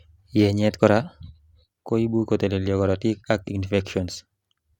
yenyet korak koibu kotelelyo korotik ak infections